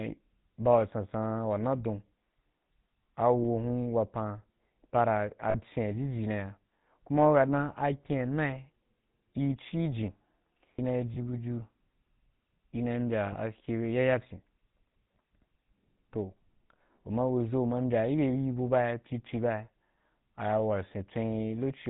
ba wa sansan wa na don, a wo hun wapan, tadan a cin a giji naya kuma wa dan a kin a nai e ci jin, i nai ji buju ina’i mbya haskei bye ri yaya gi pyín, toh u ma wezo u ma mbya iri bu ba’ tsitsi ba’i, a wasen tsui ri make